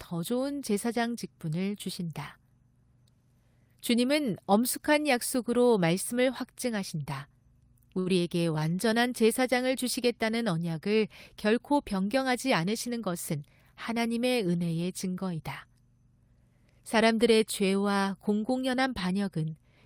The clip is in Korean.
더 좋은 제사장 직분을 주신다. 주님은 엄숙한 약속으로 말씀을 확증하신다. 우리에게 완전한 제사장을 주시겠다는 언약을 결코 변경하지 않으시는 것은 하나님의 은혜의 증거이다. 사람들의 죄와 공공연한 반역은